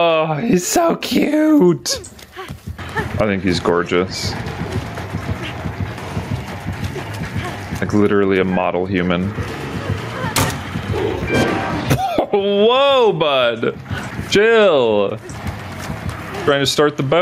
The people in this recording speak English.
Oh, he's so cute. I think he's gorgeous. Like literally a model human. Whoa, bud. Jill. Trying to start the